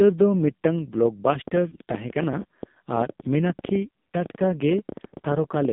ᱫᱚ ᱢᱤᱫᱴᱟᱝ ᱵᱞᱚᱠᱵᱟᱥᱴᱟᱨ ᱛᱟᱦᱮᱸᱠᱟᱱᱟ ᱟᱨ ᱢᱤᱱᱟᱠᱽᱠᱷᱤ ᱴᱟᱴᱠᱟ ᱜᱮᱭ ᱛᱟᱨᱚᱠᱟ